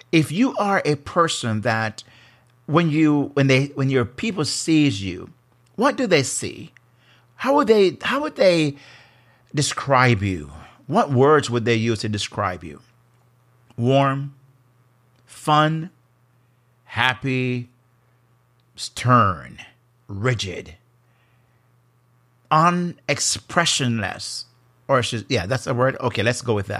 if you are a person that when you when they when your people sees you, what do they see? How would they how would they describe you? What words would they use to describe you? Warm, fun, happy, stern, rigid, unexpressionless, or should, yeah, that's a word. Okay, let's go with